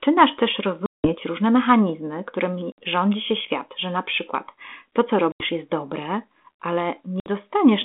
zaczynasz też rozumieć różne mechanizmy, którymi rządzi się świat, że na przykład to, co robisz, jest dobre, ale nie dostaniesz